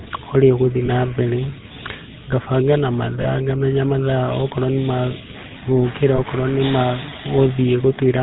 ũrĩa ũgũthiĩ na mbere, ngabanga na mathaa ngamenya mathaa akorwo nĩmagũkĩra, akorwo nĩmagũthiĩ gũtũĩra